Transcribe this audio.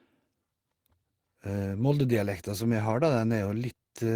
Molde-dialekta som jeg har, da, den er jo litt